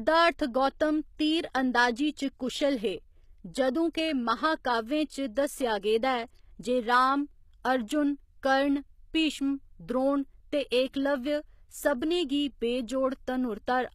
सिद्धार्थ गौतम तीर अंदाजी च कुशल हे, जदूं के महाकाव्यें च दस्सेआ गेदा ऐ जे राम, अर्जुन, कर्ण, भीष्म, द्रोण ते एकलव्य सभनें गी बेजोड़ धनुर्धर